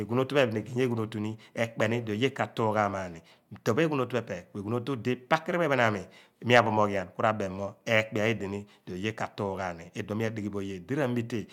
eghunotu pho ephen egey eghunotu ni, ekpe ni di oye ka tuughaam aani edo pho eghunotu pho epe ku eghmotu di pakiri pho ephen aami di mi aphoomoghian ku mi ra bem mo eekpia edini di oye ka tuugha aani idipho mi adighi bo oye di ramite